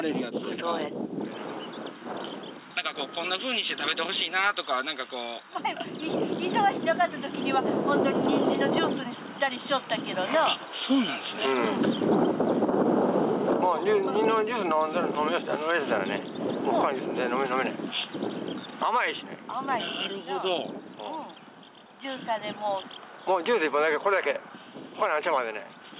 れるやつそうやかこうこんな風にして食べてほしいなとかなんかこう前忙しなかった時には本当に人参のジュースにすったりしよったけどなそうなんですね、うん、まあ人参のジュース飲んだら飲みました飲めたらねもう他に全然飲め飲めない甘いしね甘いなるほど、うん、ジューサーでもうもうジュース一本だけこれだけ他の茶までね